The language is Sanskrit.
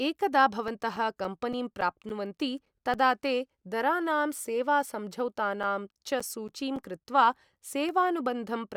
एकदा भवन्तः कम्पनीं प्राप्नुवन्ति तदा ते दरानाम् सेवासमझौतानां च सूचीं कृत्वा सेवानुबन्धं